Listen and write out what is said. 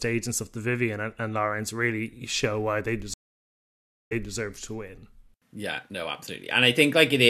stage and stuff, the Vivienne and, and Lawrence really show why they deserve to win. Yeah, no, absolutely. And I think like it